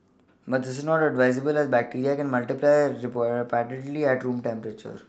but this is not advisable as bacteria can multiply rapidly at room temperature